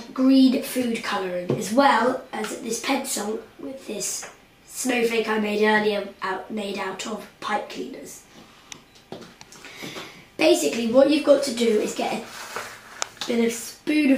green food colouring, as well as this pencil with this snowflake I made earlier out, made out of pipe cleaners. Basically, what you've got to do is get a bit of spoon of